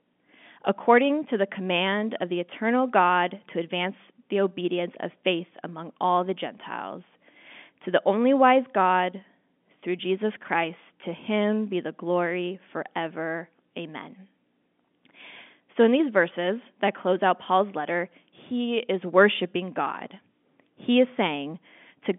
according to the command of the eternal God to advance the obedience of faith among all the Gentiles. To the only wise God, through Jesus Christ, to him be the glory forever. Amen. So, in these verses that close out Paul's letter, he is worshiping God. He is saying, To